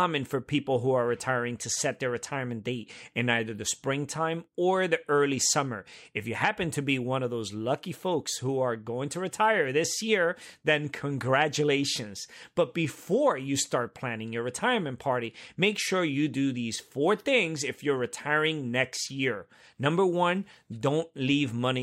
common for people who are retiring to set their retirement date in either the springtime or the early summer. If you happen to be one of those lucky folks who are going to retire this year, then congratulations. But before you start planning your retirement party, make sure you do these four things if you're retiring next year year. Number one, don't leave money